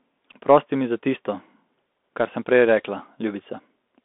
Oprosti mi za tisto, kar sem prej rekla, ljubica.